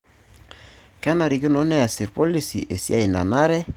Kenarikino neas irpolisi esia nanare